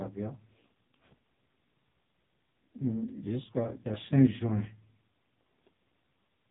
ĵuskayaŝẽĵuẽ,